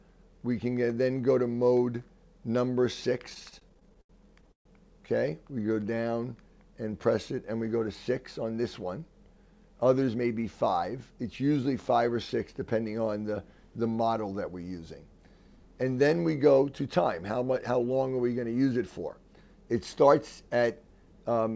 We can then go to mode number six. Okay, we go down and press it and we go to six on this one. Others may be five. It's usually five or six depending on the, the model that we're using. And then we go to time. How, much, how long are we going to use it for? It starts at um,